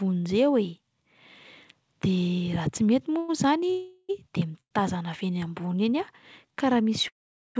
"vonjeo e!", de raha tsy mety moa izany de mitazana avy eny ambony eny aho ka raha misy